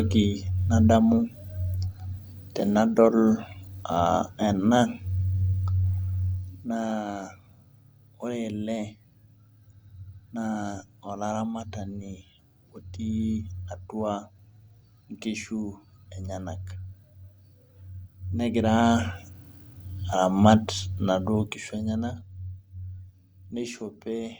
nadamu tenadol ena na ore ele na olaramatani otii atua nkishu enyenak negira aramat naduo kishu enyenak nishope